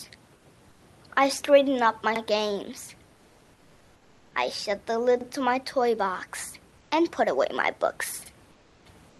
I straightened up my games. I shut the lid to my toy box and put away my books.